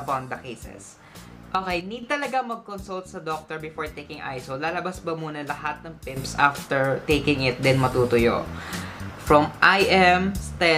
upon the cases. Okay, need talaga mag-consult sa doctor before taking ISO. Lalabas ba muna lahat ng pimps after taking it, then matutuyo? From I am